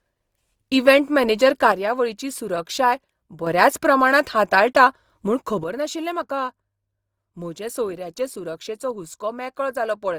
Event manager कार्यावळीची सुरक्षाय बऱ्याच प्रमाणांत हाताळटा म्हूण खबर नाशिल्लें म्हाका! म्हजे सोयऱ्यांचे सुरक्षेचो हुस्को मेकळो जालो पळय.